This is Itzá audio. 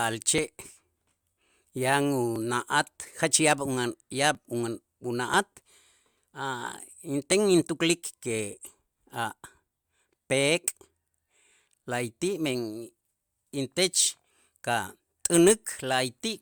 b'a'alche' yan una'at jach yaab' yaab' un- una'at a' inten intuklik que a' pek', la'ayti' men intech kat'änik la'ayti'